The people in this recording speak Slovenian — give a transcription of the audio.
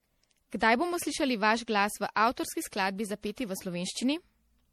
Kdaj bomo slišali vaš glas v avtorski skladbi zapeti v slovenščini?